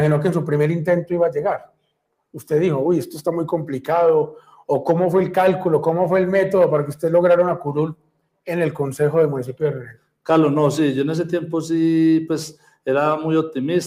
imaginó que en su primer intento iba a llegar. Usted dijo, uy, esto está muy complicado, o cómo fue el cálculo, cómo fue el método para que usted lograra una curul en el Consejo de Municipio de René? Carlos, no, sí, yo en ese tiempo sí, pues era muy